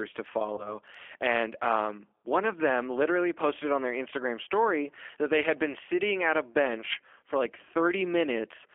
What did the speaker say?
to follow, and um, one of them literally posted on their Instagram story that they had been sitting at a bench for like 30 minutes